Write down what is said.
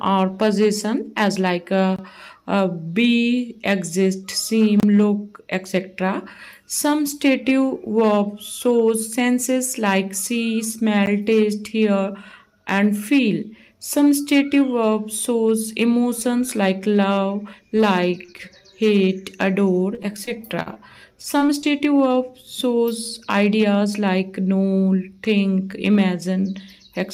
or position as like a, a be, exist, seem, look, etc. Some Substantive verb shows senses like see, smell, taste, hear and feel. Some Substantive verb shows emotions like love, like, hate, adore, etc. Some Substantive verb shows ideas like know, think, imagine,